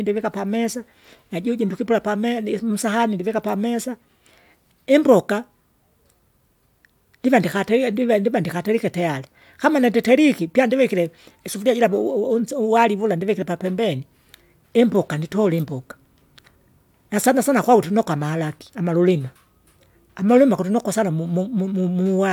ndivika pamesa, nujuju ndikwipula pame- nenusahani ndivika pamesa. Imboka, ndiva ndikateie ndiva ndiva ndikaterike tayari, kama nenditeriki, pya ndivikire, isufuria jira powou unse uwali ndivikilee papembeni. Imboka nitole imboka, nasana sana kwa utunokwa amalaki, malulima, amalulima kutunokwa sana mu- mu- mu- mu- muwali.